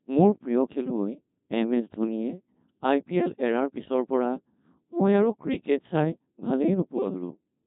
মোৰ প্ৰিয় খেলুৱৈ এম.এচ. ধোনীয়ে আই.পি.এল. এৰাৰ পিছৰ পৰা মই আৰু ক্ৰিকেট চাই ভালেই নোপোৱা হ'লো।